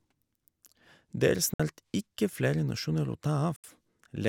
- Det er snart ikke flere nasjoner å ta av,